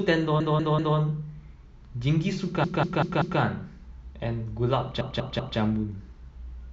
Tendon Jingisukan and Gulab Jamun